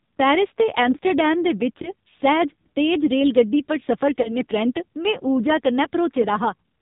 Paris ते Amsterdam दे बिच्च सैह्ज, तेज रेलगड्डी पर सफर करने परैंत्त में ऊर्जा कन्नै भरोचे दा हा।